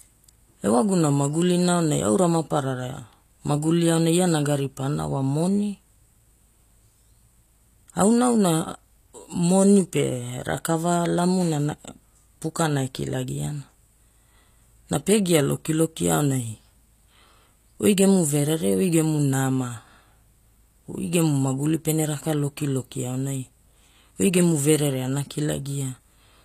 Ewaguna magulina aonai aura maparara maguli aonai iana garipaana wa moni. Aunaauna moni pe rakava lamuna, Pukana ekilagiana. Na pe gia lokilokia aonai oi gemu verere, oi gemu nama, oi gemu maguli pene raka lokiloki aonai oi gemu verere ana kilagia,